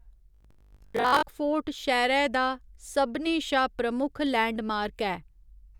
राकफोर्ट शैह्‌रै दा सभनें शा प्रमुख लैंडमार्क ऐ।